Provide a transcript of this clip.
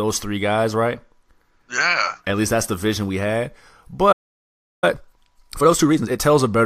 those three guys, right? Yeah. At least that's the vision we had. But for those two reasons, it tells a better